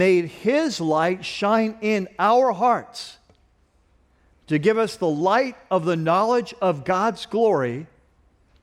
made his light shine in our hearts to give us the light of the knowledge of God's glory